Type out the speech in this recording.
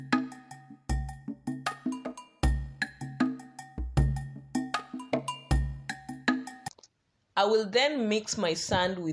I will then mix my sand with